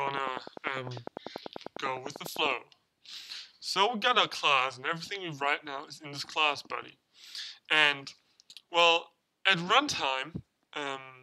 gonna um, go with the flow. So we got our class, and everything we write now is in this class body. And, well, at runtime, um,